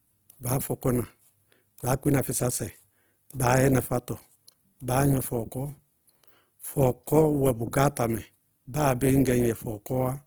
baá fɔkɔna, baá kpɩna fɩsásɛ, baá yɛna fátɔ, baá gnɔ fɔɔkɔ, fɔɔkɔ wɛ bʋgááta mɛ báa béé ŋñgɛ ñ yɛ fɔɔkɔwá.